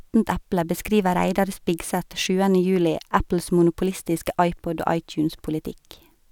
råttent eple" beskriver Reidar Spigseth sjuende juli Apples monopolistiske iPod- og iTunes-politikk.